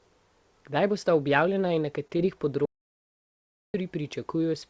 Kdaj bosta objavljena in na katerih področjih pričakujejo